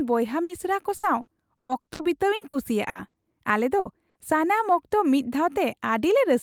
ᱵᱚᱭᱦᱟ ᱢᱤᱥᱨᱟ ᱠᱚ ᱥᱟᱣ ᱚᱠᱛᱚ ᱵᱤᱛᱟᱹᱣᱤᱧ ᱠᱩᱥᱤᱭᱟᱜᱼᱟ ᱾ ᱟᱞᱮ ᱫᱚ ᱥᱟᱱᱟᱢ ᱚᱠᱛᱚ ᱢᱤᱫ ᱫᱷᱟᱣᱛᱮ ᱟᱹᱰᱤᱞᱮ